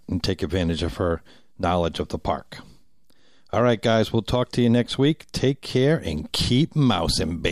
and take advantage of her knowledge of the park. All right, guys, we'll talk to you next week. Take care and keep mousing,